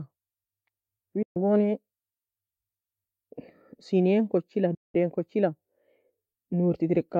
wida gone senyia kochila daden kochula nurti trika